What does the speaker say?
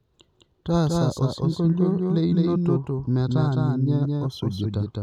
taasa osingolio leinoto meeta ninye osujita